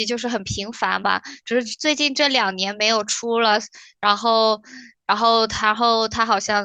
就是很频繁吧，只是最近这两年没有出了，然后，然后，然后他好像